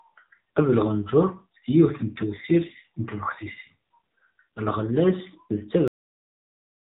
Abelɣenǧur d yiwet n tewsit n tbexsisin, lɣella-s d